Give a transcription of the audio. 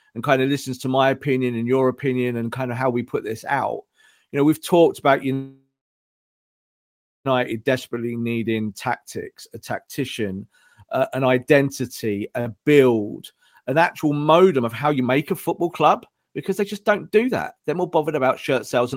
and kind of listens to my opinion and your opinion and kind of how we put this out, you know, we've talked about United desperately needing tactics, a tactician, uh, an identity, a build, an actual modem of how you make a football club because they just don't do that. They're more bothered about shirt sales and